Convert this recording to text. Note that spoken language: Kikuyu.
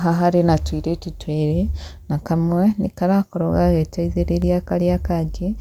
harĩ na tũirĩtu twĩrĩ na kamwe nĩ karakorwo gagĩteithĩrĩria karĩa kangĩ